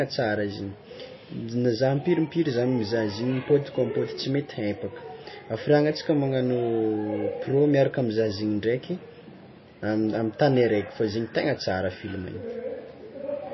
tsara izy igny zah impiry impiry zah mizaha zigny mipôdy koa mipôdy tsy mety hempaka hafiriagna tsika magnagno pro miaraka mizaha zigny ndraiky amy tany araiky fa izy igny tegna tsara filma igny.